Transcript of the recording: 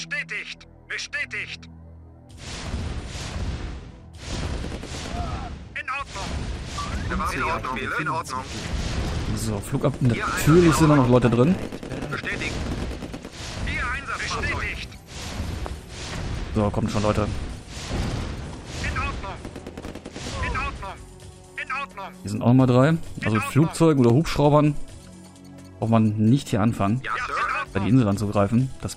Bestätigt. Bestätigt. In Ordnung. In Ordnung. In Ordnung. So, Flugab... Natürlich sind da noch Leute drin. Bestätigt. So, kommt schon, Leute. Hier sind auch nochmal drei. Also Flugzeugen oder Hubschraubern braucht man nicht hier anfangen, bei die Insel anzugreifen. Das